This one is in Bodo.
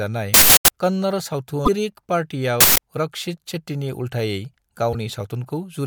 होजानाय कन्नड़ सावथुन किरिक पार्टीयाव रक्षित शेट्टीनि उल्थायै गावनि सावथुनखौ